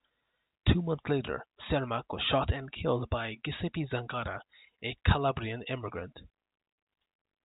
Two months later, Cermak was shot and killed by Giuseppe Zangara, a Calabrian immigrant.